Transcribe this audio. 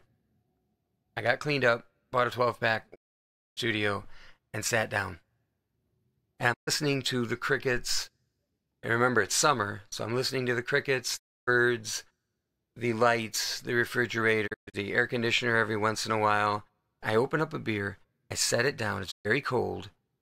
I got cleaned up, bought a 12 pack, studio, and sat down. And I'm listening to the crickets and remember, it's summer, so I'm listening to the crickets, birds, the lights, the refrigerator, the air conditioner every once in a while. I open up a beer, I set it down, it's very cold.